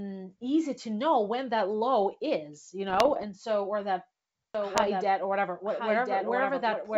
mm, easy to know when that low is, you know, and so or that high debt or whatever whatever wherever that